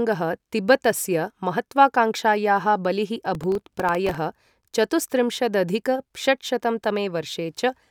तिब्बतस्य महत्त्वाकाङ्क्षायाः बलिः अभूत् प्रायः चतुस्त्रिंशदधिक षट्शतं तमे वर्षे च